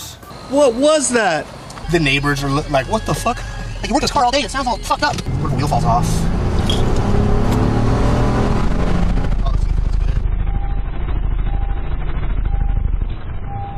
What was that? The neighbors are like, what the fuck? Like you work this car all day and it sounds all fucked up. What if a wheel falls off?